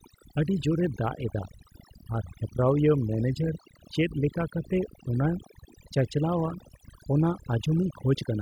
ᱟᱹᱰᱤ ᱡᱳᱨᱮ ᱫᱟᱜ ᱮᱫᱟ ᱟᱨ ᱦᱮᱯᱨᱟᱣᱤᱭᱟᱹ ᱢᱮᱹᱱᱮᱡᱟᱨ ᱪᱮᱫ ᱞᱮᱠᱟ ᱠᱟᱛᱮ ᱚᱱᱟᱭ ᱪᱟᱼᱪᱟᱞᱟᱣᱟ ᱚᱱᱟ ᱟᱸᱡᱚᱢᱤᱧ ᱠᱷᱚᱡᱽ ᱠᱟᱱᱟ